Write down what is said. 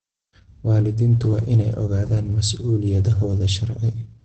Waalidiintu waa inay ogaadaan mas'uuliyadahooda sharci.